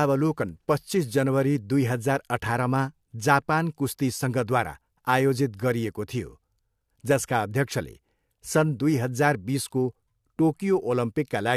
पूर्वावलोकन पच्चिस जनवरी दुई हजार अठारमा जापान कुस्ती सङ्घद्वारा आयोजित गरिएको थियो, जसका अध्यक्षले सन् दुई हजार बिसको टोकियो ओलम्पिकका